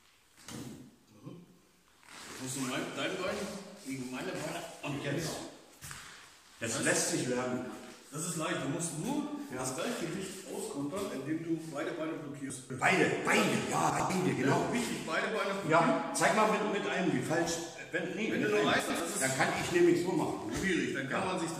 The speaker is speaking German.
Musst du mein, dein Bein gegen meine Beine und genau. jetzt. Das, das lässt sich lernen. Das ist leicht. Du musst nur ja. das Gleichgewicht auskontern, indem du beide Beine blockierst. Beide, beide, ja, beide, genau. Ja, wichtig, beide Beine blockieren. Ja, zeig mal mit, mit einem, wie falsch. Äh, wenn, nee, wenn du nur eins, das ist. Dann kann ich nämlich so machen. Schwierig, dann kann ja. man sich